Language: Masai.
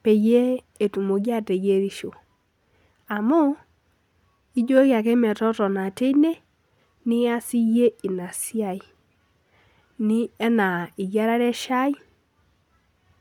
peyie etumoki ateyierisho amu ijoki ake metotona tine niaas iyie ina siiai enaa eyiarare eshaai